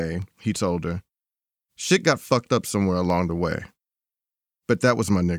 Faye, he told her. Shit got fucked up somewhere along the way. But that was my